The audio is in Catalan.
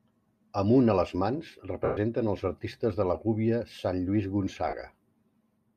Amb un a les mans representen els artistes de la gúbia sant Lluís Gonçaga.